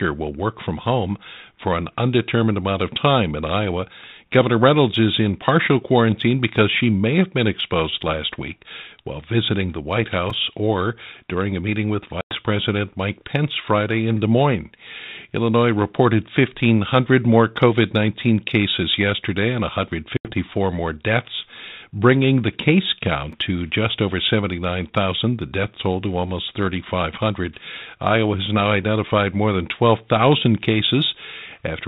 will work from home for an undetermined amount of time in Iowa. Governor Reynolds is in partial quarantine because she may have been exposed last week while visiting the White House or during a meeting with Vice President Mike Pence Friday in Des Moines. Illinois reported 1,500 more COVID 19 cases yesterday and 154 more deaths, bringing the case count to just over 79,000, the death toll to almost 3,500. Iowa has now identified more than 12,000 cases after